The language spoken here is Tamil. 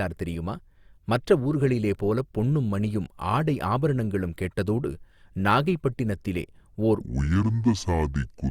தெரியுமா மற்ற ஊர்களிலே போலப் பொன்னும் மணியும் ஆடை ஆபரணங்களும் கேட்டதோடு நாகைப்பட்டினத்திலே ஓர் உயர்ந்த சாதிக்